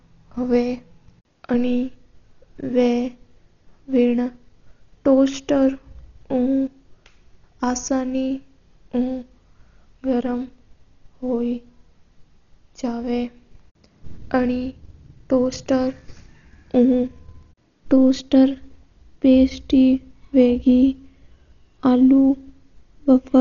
टोटेली उ असानी उ ग्राम होई जवा अनु टोटेली वेगा आलू वेफर